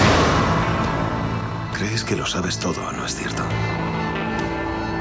Crees que lo sabes todo, ¿no es cierto?